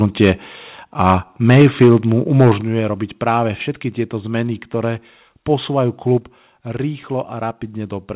rozhodnutie a Mayfield mu umožňuje robiť práve všetky tieto zmeny, ktoré posúvajú klub rýchlo a rapidne dopredu.